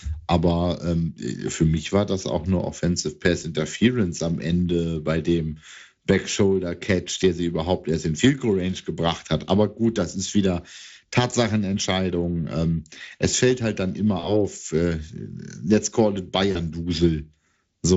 Aber ähm, für mich war das auch eine Offensive Pass Interference am Ende bei dem Backshoulder Catch, der sie überhaupt erst in Field Goal Range gebracht hat. Aber gut, das ist wieder Tatsachenentscheidung. Ähm, es fällt halt dann immer auf. Äh, let's call it Bayern Dusel. So